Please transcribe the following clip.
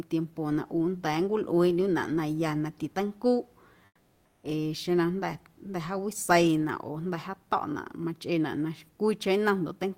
tiempo na ꞌu nnda̱a̱ nncwilꞌueeꞌndyuꞌnaꞌ na ya na titeincuuꞌ ee xeⁿ na jnda̱ jnda̱ jaawiseinaꞌ oo jnda̱ jaato̱ꞌnaꞌ machꞌeenaꞌ na cwiicheⁿ nnom ndoꞌ teincuuꞌ